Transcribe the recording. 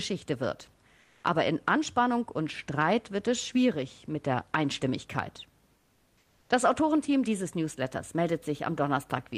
Geschichte wird. Aber in Anspannung und Streit wird es schwierig mit der Einstimmigkeit. Das Autorenteam dieses Newsletters meldet sich am Donnerstag